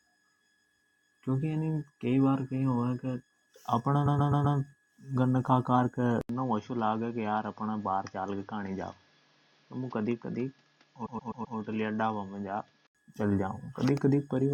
कई बार घर ने खाकार के अपण अ अस्यो लागे की एक बार बार चाल के खा लेणी छा। कदीक कदीक परिवार